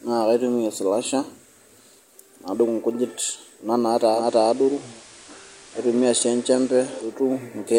naa kaitumiaa eslasher nadung nkujit kuna nataa adoru, naitumiaa sii enjembe adotu nkeek